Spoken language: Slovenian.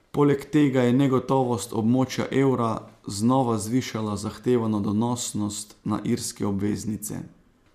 Poleg tega je negotovost območja evra znova zvišala zahtevano donosnost na irske obveznice.